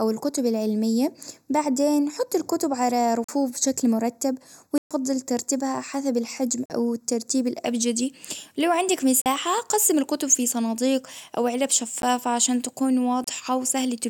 أو الكتب العلمية بعدين حط الكتب على رفوف بشكل مرتب، ويفضل ترتيبها حسب الحجم ،أو ترتيب الأبجدي لو عندك مساحة قسم الكتب في صناديق، أو علب شفافة عشان واضحة وسهلة